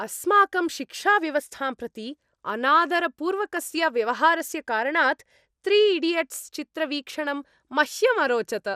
अस्माकं शिक्षाव्यवस्थां प्रति अनादरपूर्वकस्य व्यवहारस्य कारणात् त्रि ईडियट्स् चित्रवीक्षणं मह्यम् अरोचत।